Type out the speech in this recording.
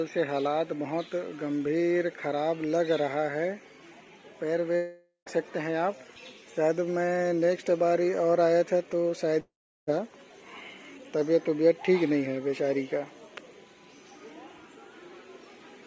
से हालात बहुत गंभीर खराब लग रहा है पैर वेर सकते हैं आप शायद मैं नेक्स्ट बारी और आया था तो शायद था तबीयत तबीयत ठीक नहीं है बेचारी का